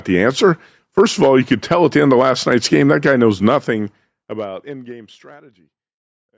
the answer. First of all, you could tell at the end of last night's game that guy knows nothing about in-game strategy.